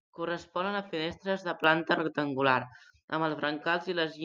Corresponen a finestres de planta rectangular, amb els brancals i les